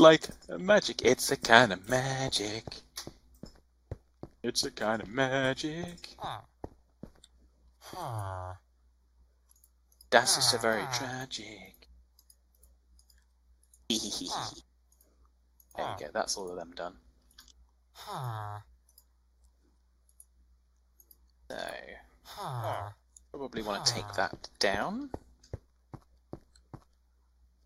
like magic. It's a kind of magic. It's a kind of magic. That's just a very tragic. there go. That's all of them done. So, probably want to take that down.